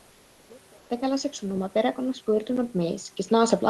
Loo peategelaseks on oma perekonnast võõrdunud mees, kes naaseb